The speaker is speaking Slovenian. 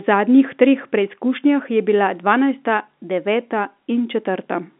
zadnjih treh preizkušnjah je bila dvanajsta, deveta in četrta ...